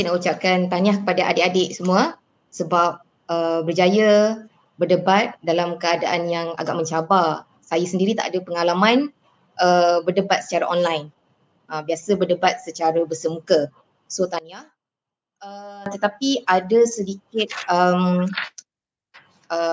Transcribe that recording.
saya nak ucapkan tanya kepada adik-adik semua sebab uh, berjaya berdebat dalam keadaan yang agak mencabar. Saya sendiri tak ada pengalaman uh, berdebat secara online. Uh, biasa berdebat secara bersemuka. So Tania, uh, tetapi ada sedikit um,